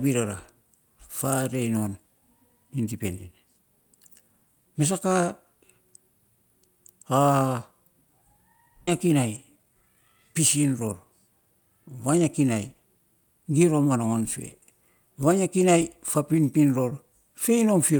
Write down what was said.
rara farei non indipendent mes sa ka a kinai pisin ror vvainy gim ror ma nogon tsue vainy a kinai fapinpin ror fei nom